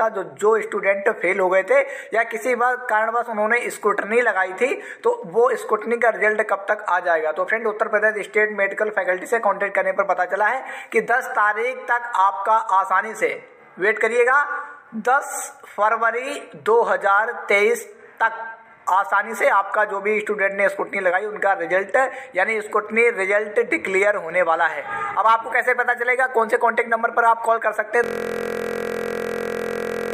था जो जो स्टूडेंट फेल हो गए थे या किसी कारणवश उन्होंने स्कूटनी लगाई थी तो वो स्कूटनी का रिजल्ट कब तक आ जाएगा तो friend Uttar Pradesh state medical faculty से कॉन्टेक्ट करने पर पता चला है कि दस तारीख तक आपका आसानी से वेट करिएगा दस फरवरी दो तक आसानी से आपका जो भी स्टूडेंट ने स्कूटनी लगाई उनका रिजल्ट यानी स्कूटनी रिजल्ट डिक्लेयर होने वाला है अब आपको कैसे पता चलेगा कौन से कॉन्टैक्ट नंबर पर आप कॉल कर सकते हैं